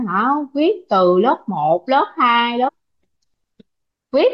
hả viết từ lớp một lớp hai lớp viết